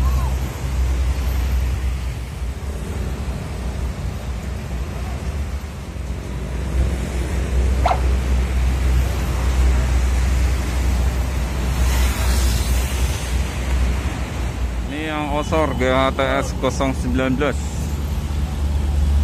Osor GHTS 019